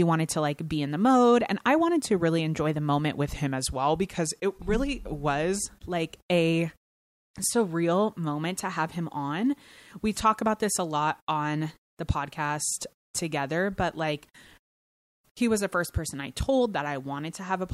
wanted to like be in the mode and i wanted to really enjoy the moment with him as well because it really was like a surreal moment to have him on we talk about this a lot on the podcast together but like he was the first person I told that I wanted to have a